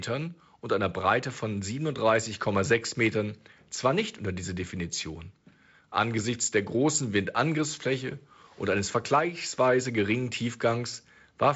Metern und einer Breite von 37,6 Metern zwar nicht unter diese Definition. Angesichts der großen Windangriffsfläche und eines vergleichsweise geringen Tiefgangs war